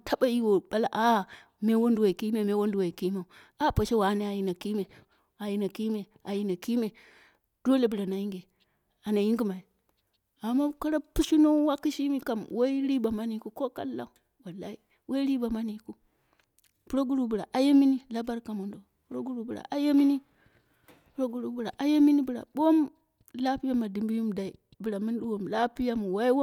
taba yiwo ɓala a a me wonduwo kime me wonduwoi kimeu, a a poshe wane a yino kime ayine kime ayino kime dole bla na yinge, ana yingimai amma kara pishnuwa kishimi kam woi riba mani yikiu ko kallau wallahi woi riba mani yikiu. Puroguru bla ayemmi la barka mondo, puroguru bla ayemmila barka mondo, puroguru bla ayemini puroguru bla ayemini bla bomu lapiya ma dimbiyimu dai bla min duwomu lapiya mi wai wom